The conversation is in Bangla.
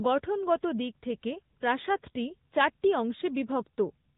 গঠনগত দিক থেকে প্রাসাদটি চারটি অংশে বিভক্ত